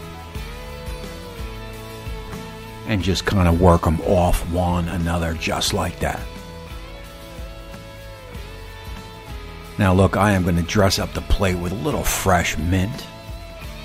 and just kind of work them off one another just like that. Now look, I am going to dress up the plate with little fresh mint.